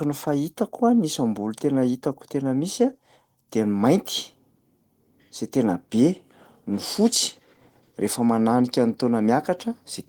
ny fahitako a ny isam-bolo tena hitako tena misy a dia ny mainty zay tena be, ny fotsy rehefa mananika ny taona miakatra zay